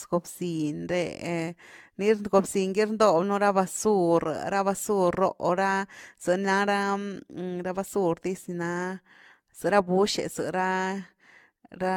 gob ziny re, ni gobziny gy rndobnu ra basur, ra basur ro ra, za na ra basur diz ni na, zara buxi zara-ra